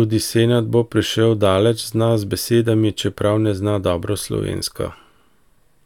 Tudi Senad bo prišel daleč, zna z besedami, čeprav ne zna dobro slovensko.